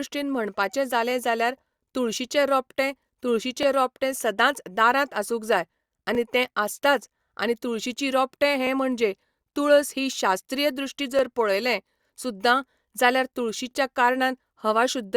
दृश्टीन म्हणपाचें जालें जाल्यार तुळशीचें रोपटें तुळशीचें रोपटें सदांच दारांत आसूंक जाय आनी तें आसताच आनी तुळशीची रोपटें हें म्हणजे तुळस ही शास्त्रीय दृश्टी जर पळयलें सुद्दां जाल्यार तुळशीच्या कारणान हवा शुद्ध